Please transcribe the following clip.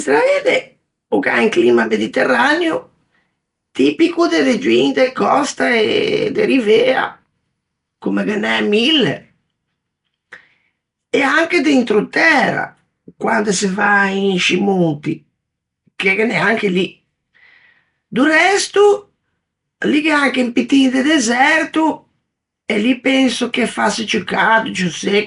Israele o gh'à un climma mediterraneo, tipico de regioin de còsta e de rivea, comme ghe n'é mille, e anche de introtæra, quande se va in scî monti, che ghe n'é anche lì. Do resto, lì gh'é anche un pittin de deserto, e lì penso che fasse ciù cado, ciù secco.